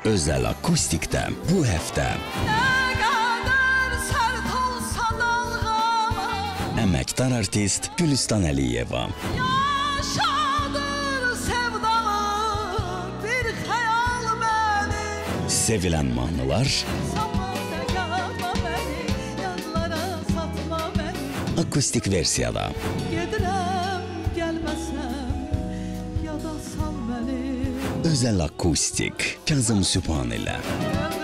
Özel Akustik'ten bu hafta Emektar artist Gülistan Aliyeva Sevilen mahnılar akustik versiyada. Gedirəm, gəlməsəm, yada sal məni. Özel Akustik Kazım Sübhan ilə.